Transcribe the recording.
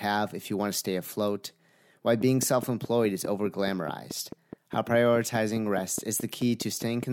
have if you want to stay afloat, why being self employed is over glamorized, how prioritizing rest is the key to staying